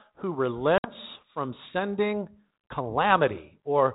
who relents from sending calamity or